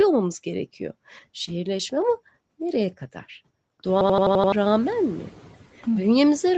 olmamız gerekiyor. Şehirleşme ama nereye kadar? Doğamıza rağmen mi? Hı. Bünyemize